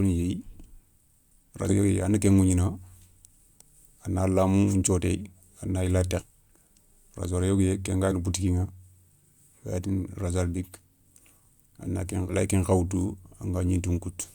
ni yéyi rasoir yogo yéyi a nan ké wougnina a na lamou nthiotéyi, a na yila tékhé. rasoir yogo yéyi ken guaguéné boutiki gna, i ga tini rasoir bic, a layi kenkha woutou anga gnintou nkoutou,